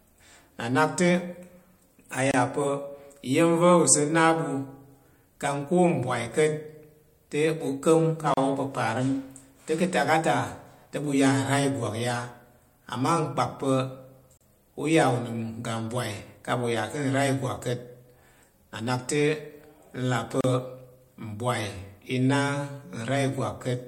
nna nata te a ya pa iya̱m va̱ uzo na bu kan ko ubwai kat te bukan ka wopa. Parim te ka tak a ta te bu yan nra igwak ya ama mpak pa̱ uya unəm ga mbwai ka̱ ɓu ya ka̱ nra igwak ka̱t na nak te nlà pa̱ wa pa̱ mbwai i na nra ìgwak ka̱t